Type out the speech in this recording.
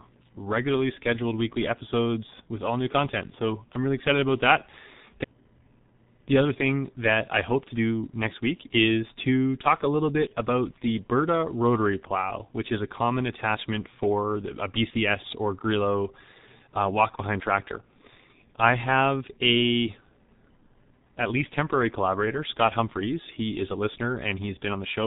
regularly scheduled weekly episodes with all new content. So I'm really excited about that. The other thing that I hope to do next week is to talk a little bit about the Berta rotary plow, which is a common attachment for the, a BCS or Grillo uh, walk behind tractor. I have a at least temporary collaborator Scott Humphreys. He is a listener and he's been on the show